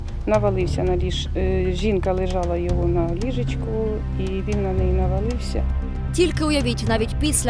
навалився на ліж. Е, жінка лежала його на ліжечку, і він на неї навалився. Тільки уявіть, навіть після